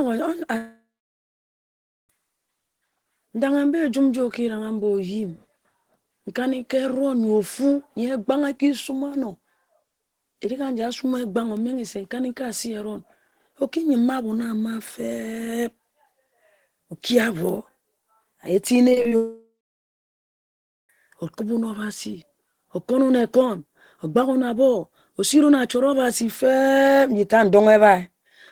ndanghe-mba ejum nji oki ranghe-mba oyim, nkani-ka ehron yi ofu nyi egbang eki suma-no erigaji asumma egbang omenghe se nkani-ka asi ehron, oki yem-eh ahbon ama feb, bem-ee oki ahbo eti na eri-o, okubun Obasi, okon-un ekong, ogbak-un ahbo, osiri-un achot Obasi feb, nji tat ndong ebhi.